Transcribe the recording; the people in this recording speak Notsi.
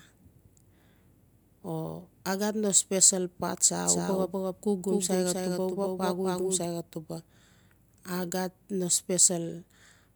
o agat no special paa tsa uba xap kuk gomsai xa paa tuba u ba xap anui gomsei xa tuba a gat no sepcial